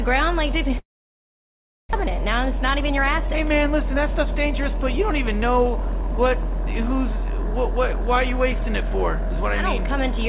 ground? Like, it's cabinet now. It's not even your acid. Hey, man, listen, that stuff's dangerous, but you don't even know what, who's, what, what, why are you wasting it for, is what I, I mean. I don't come into